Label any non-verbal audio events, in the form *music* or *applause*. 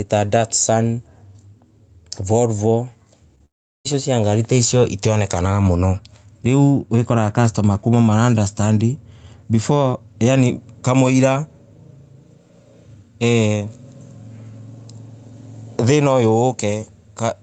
ta daktan, volvo iciocia ngari ta isio itinekaga, muno, riu wikoraga kuma maunderstandi before yaani kamuira eeh *noise* thina uyo kwi